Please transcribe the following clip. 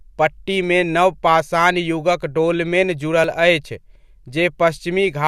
पट्टीमे नवपाषाण युगक डोलमेन जुड़ल अछि, जे पश्चिमी घाट